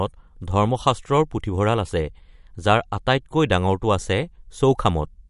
স্থানত ধৰ্মশাস্ত্ৰৰ পুথিভঁৰাল আছে, যাৰ আটাইতকৈ ডাঙৰটো আছে চৌখামত।